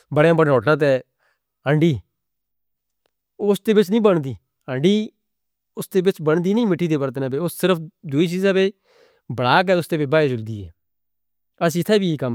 بڑے بڑے ہوتلا تے ہنڈی۔ اس تے بچ نہیں بندی ہنڈی۔ اس تے بچ بندی نہیں مٹی دے برتنہ بچ۔ اس صرف جوئی چیز ہے بھے بڑا کر اس تے بچ بائے جڑ دی ہے۔ اس ہی تھا بھی ہی کام